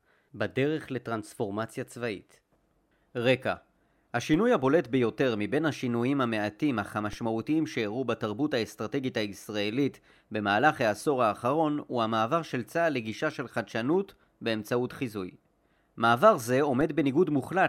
בדרך לטרנספורמציה צבאית. רקע השינוי הבולט ביותר מבין השינויים המעטים אך המשמעותיים שאירעו בתרבות האסטרטגית הישראלית במהלך העשור האחרון הוא המעבר של צה"ל לגישה של חדשנות באמצעות חיזוי. מעבר זה עומד בניגוד מוחלט